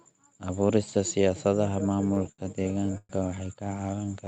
Abuurista siyaasadaha maamulka deegaanka waxay ka caawin